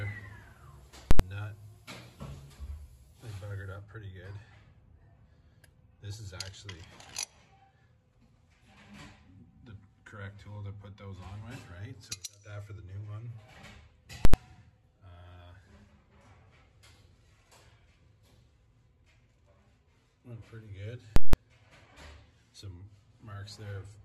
nut. They buggered up pretty good. This is actually correct tool to put those on with, right? So we got that for the new one. Uh, went pretty good. Some marks there of